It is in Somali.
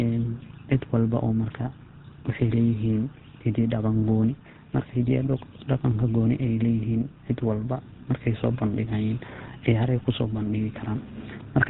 cid walbo marka wxay leyini hidi daqan goni hediye marka hidiye daqanka goni ay leyihin cid walba markayso bandigayin ciyara kuso bandikaran ,marka